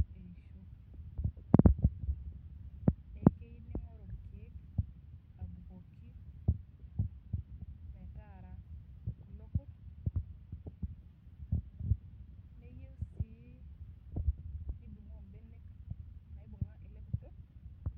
eiyisho neeku keyieu ning'oru irkeek abukoki metaara lelo Kurt neyieu sii nidungoo mbenek naibung'a ele kurto